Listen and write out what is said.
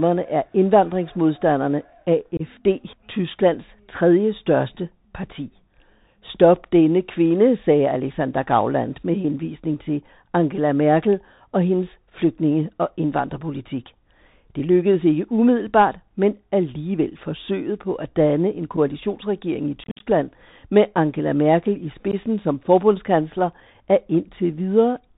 stemmerne er indvandringsmodstanderne AFD Tysklands tredje største parti. Stop denne kvinde, sagde Alexander Gauland med henvisning til Angela Merkel og hendes flygtninge- og indvandrerpolitik. Det lykkedes ikke umiddelbart, men alligevel forsøget på at danne en koalitionsregering i Tyskland med Angela Merkel i spidsen som forbundskansler er indtil videre